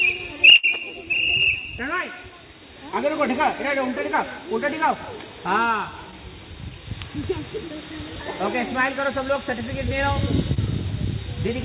आगे रुको उल्टा उल्टा हाँ ओके स्माइल करो सब लोग सर्टिफिकेट ले रहा हूँ दीदी